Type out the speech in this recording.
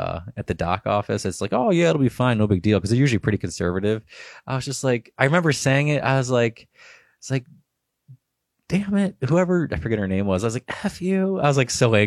uh, at the DOC office. It's like, oh yeah, it'll be fine, no big deal, because they're usually pretty conservative. I was just like, I remember saying it. I was like, it's like damn it, whoever I forget her name was, I was like, F you. I was like so